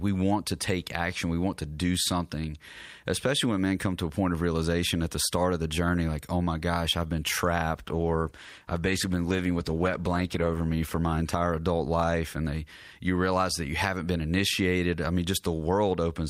we want to take action. We want to do something, especially when men come to a point of realization at the start of the journey, like, oh my gosh, I've been trapped, or I've basically been living with a wet blanket over me for my entire adult life, and they you realize that you haven't been initiated. I mean, just the world opens